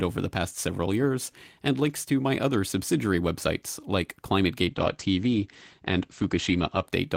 over the past several years, and links to my other subsidiary websites like climategate.tv and fukushimaupdate.com,